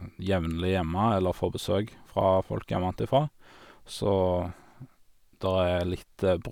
jevnlig hjemme, eller får besøk fra folk hjemmantifra, så der er litt